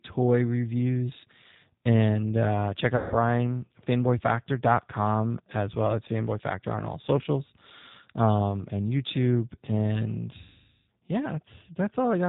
toy reviews. And uh, check Brian, fanboyfactor.com, as well as fanboyfactor on all socials um, and YouTube. And yeah, it's, that's all I got